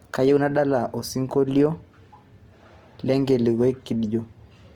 kayieu nadala to osinkolio le engelique kidjo